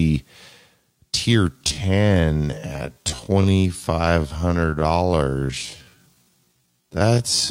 be tier ten at twenty five hundred dollars. That's